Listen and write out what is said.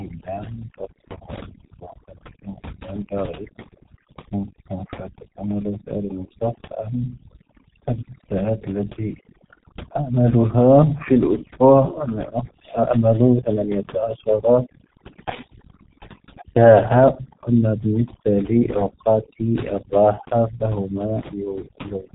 ʻⵢⴰⵡⵎⴰⵏⵉⵍⵉ ʻⴰⵍ